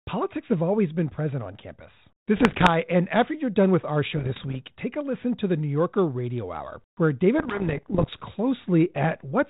politics have always been present on campus. This is Kai, and after you're done with our show this week, take a listen to the New Yorker Radio Hour, where David Remnick looks closely at what's